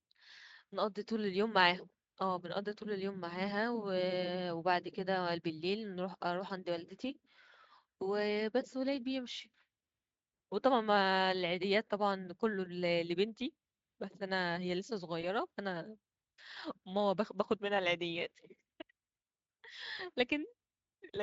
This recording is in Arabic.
نقضي طول اليوم معاها اه بنقضي طول اليوم معاها و- وبعد كده بالليل نروح اروح عند والدتي وبس ولاد بيمشي وطبعا مع العيديات طبعا كله ل- لبنتي بس انا هي لسه صغيره فانا ماما باخ- باخد منها العيديات لكن